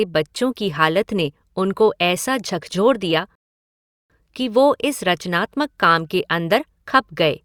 बच्चों की हालत ने उनको ऐसा झक़झोर दिया कि वो इस रचनात्मक काम के अंदर खप गए।